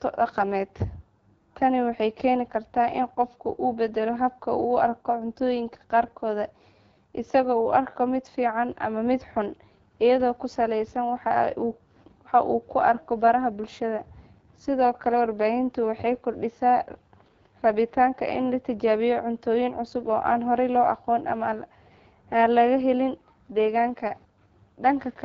dhaqameed. Tani waxay keeni kartaa in qofku uu beddelo habka uu u arko cuntooyinka qaarkood, isagoo u arka mid fiican ama mid xun iyadoo ku saleysan waxa uu ku arkay baraha bulshada. Sidoo kale warbaahintu waxay kordhisaa rabitaanka in la tijaabiyo cuntooyin cusub oo aan horay loo aqoon ama aan laga helin deegaanka. Dhanka